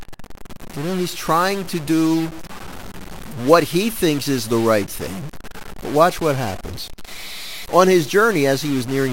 You know, he's trying to do what he thinks is the right thing. But watch what happens. On his journey, as he was nearing